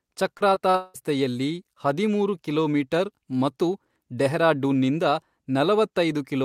ಚಕ್ರಾತಾ ರಸ್ತೆಯಲ್ಲಿ ಹದಿಮೂರು ಕಿಲೋಮೀಟರ್ ಮತ್ತು ಡೆಹ್ರಾಡೂನ್ನಿಂದ ನಲವತ್ತೈದು